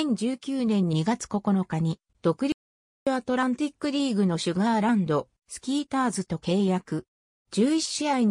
2019年2月9日に独グアトランティックリーグのシュガーランド、スキーターズと契約。11試合